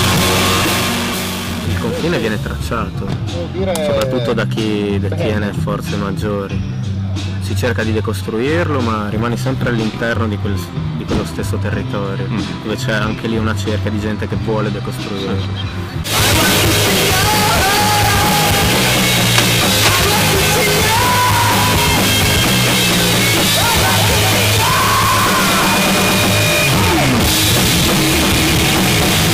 fine viene tracciato, soprattutto da chi detiene forze maggiori. Si cerca di decostruirlo ma rimane sempre all'interno di, quel, di quello stesso territorio, mm. dove c'è anche lì una cerca di gente che vuole decostruirlo. Sì.